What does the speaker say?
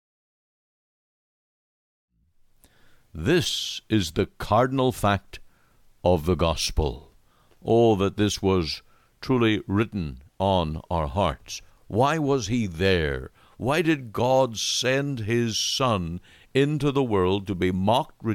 recognized by their trusting in him. This is the cardinal fact of the gospel. Oh, that this was truly written on our hearts. Why was he there? Why did God send his Son into the world to be mocked,